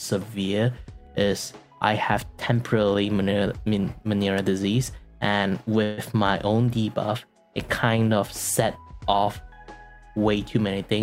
severe is I have temporarily Meniere, disease, and with my own debuff, it kind of set off way too many things